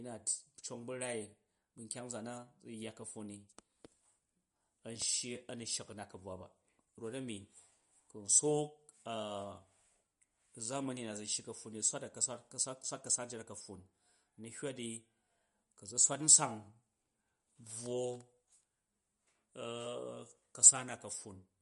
na cong ba̱ rai bu̱ nkyang nzaan na zu yya ka̱pffun ni an shyi a̱ nu shek a̱ nat ka̱bvwa ba rot a̱mi kun sook uzamani na zu nshyi ka̱pffun ni swat da z ka̱sa swat swat ka̱sa njit da ka̱pffun, zeni hywa di ku zu swat nsang bvwo au ka̱sa na ka̱pffun